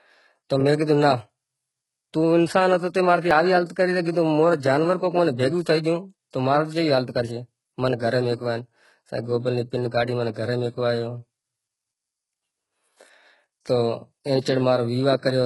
سے، باریوں ٹھائو یا دیکا ٹھائو دیکا ماتھے واوو ودھ میں ودھ ای تمارو بیز مہینو یا چالیہہ ڈینہں دنگ تھے ٹیہہ چالیہہ ڈینہاں رے اندر جیووکر تمارو بﷺر رو